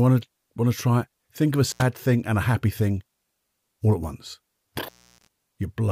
want to want to try it, think of a sad thing and a happy thing all at once. You blow